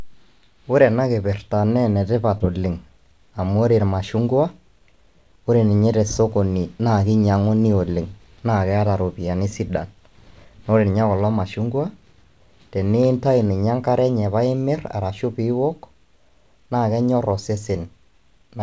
Wore ena kipirta naa enetipat oleng', amu wore ilmashungua, wore ninye tosokoni naa kinyianguni oleng', naa keeta iropiyani sidan. Wore ninye kulo machungwa, tenintayu ninye enkare enye paa imirr arashu pee iwok, naa kenyor osesen, naa